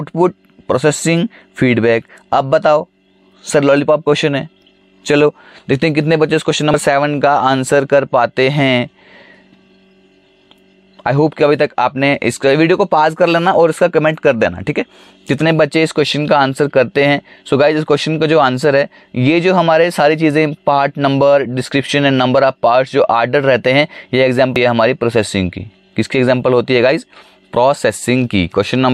output processing feedback अब बताओ sir lollipop question है चलो देखते हैं कितने बच्चे इस क्वेश्चन नंबर सेवन का आंसर कर पाते हैं आई होप कि अभी तक आपने इस वीडियो को पास कर लेना और इसका कमेंट कर देना ठीक है कितने बच्चे इस क्वेश्चन का आंसर करते हैं सो so गाइज इस क्वेश्चन का जो आंसर है ये जो हमारे सारी चीज़ें part number description and number of parts जो आर्डर रहते हैं ये एग्जाम्पल है हमारी प्रोसेसिंग की किसकी एग्जाम्पल होती है गाइज प्रोसेसिंग की क्वेश्चन नंबर